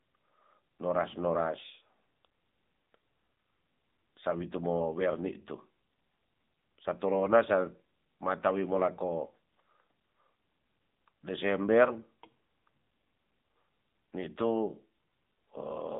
noras noeras sawi tumo wer nitu satorona sa mata wi molako desember nitu o